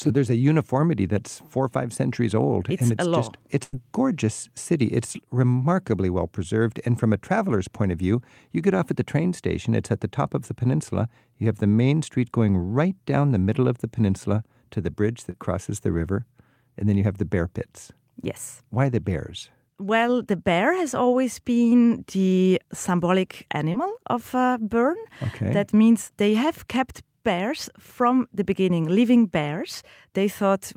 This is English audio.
So there's a uniformity that's four or five centuries old. It's and it's just it's a gorgeous city. It's remarkably well preserved. And from a traveler's point of view, you get off at the train station, it's at the top of the peninsula. You have the main street going right down the middle of the peninsula to the bridge that crosses the river, and then you have the bear pits. Yes. Why the bears? Well, the bear has always been the symbolic animal of uh, Bern. Okay. That means they have kept bears from the beginning. Living bears, they thought